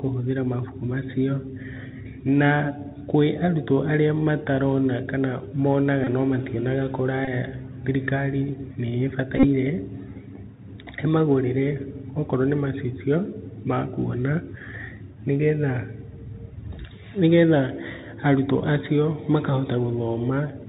mekũhũthĩra mabuku macio na kwĩ arutwo arĩa matarona kana monaga no mationaga kũraya thirikari nĩĩbataire ĩmagũrĩre okorwo nĩ macicio ma kuona nĩgetha arũtwo acio makahota gũthoma